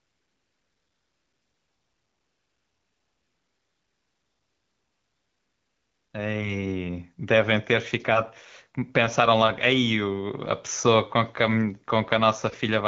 Ei, devem ter ficado. Pensaram logo, ei, o- a pessoa com que a, min- com que a nossa filha